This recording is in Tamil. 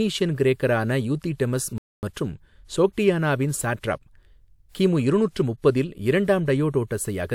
மெக்னீசியன் கிரேக்கரான யூதிடெமஸ் மற்றும் சோக்டியானாவின் சாட்ராப் கிமு இருநூற்று முப்பதில் இரண்டாம் டையோடோடஸை